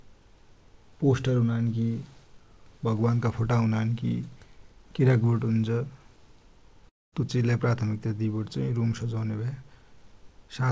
पोस्टर हुनानकी,